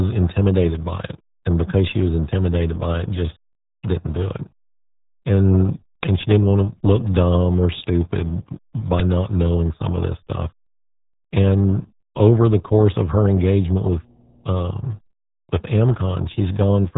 intimidated by it and because she was intimidated by it just didn't do it and and she didn't want to look dumb or stupid by not knowing some of this stuff and over the course of her engagement with um, with amcon she's gone from